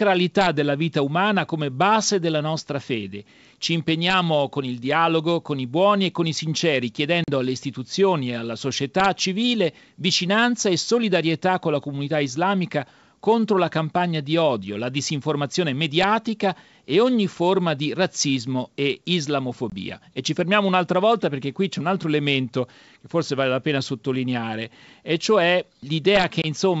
sacralità della vita umana come base della nostra fede. Ci impegniamo con il dialogo, con i buoni e con i sinceri, chiedendo alle istituzioni e alla società civile vicinanza e solidarietà con la comunità islamica contro la campagna di odio, la disinformazione mediatica e ogni forma di razzismo e islamofobia. E ci fermiamo un'altra volta perché qui c'è un altro elemento che forse vale la pena sottolineare, e cioè l'idea che insomma